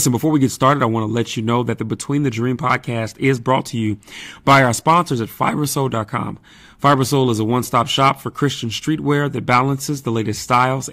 Listen, before we get started, I want to let you know that the Between the Dream podcast is brought to you by our sponsors at fibersoul.com. Fibersoul is a one stop shop for Christian streetwear that balances the latest styles